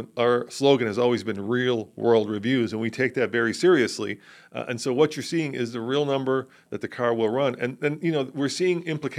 our slogan has always been real world reviews, and we take that very seriously. Uh, and so what you're seeing is the real number that the car will run, and then you know we're seeing implications